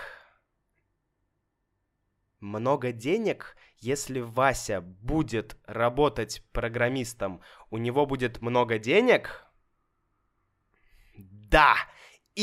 Много денег, если Вася будет работать программистом, у него будет много денег? Да,